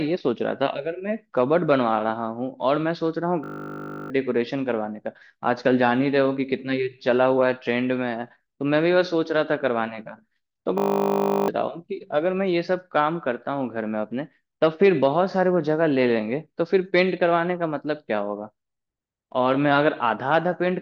ये सोच रहा था अगर मैं कबर्ड बनवा रहा हूँ और मैं सोच रहा हूँ डेकोरेशन करवाने का आजकल जान ही रहे हो कि कितना ये चला हुआ है ट्रेंड में है तो मैं भी बस सोच रहा था करवाने का तो बट रहा हूँ कि अगर मैं ये सब काम करता हूँ घर में अपने तब फिर बहुत सारे वो जगह ले लेंगे तो फिर पेंट करवाने का मतलब क्या होगा और मैं अगर आधा आधा पेंट